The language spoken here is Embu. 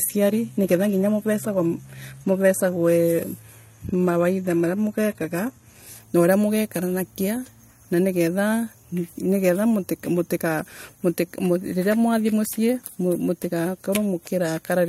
aciari nigetha nginya muvecagwe muvecagwee mawaidha maria mugekaga, na uria mugekaranagia n ani getha mutikaa mutika utika riria mwathie mucii mutigakorwe mukirakara,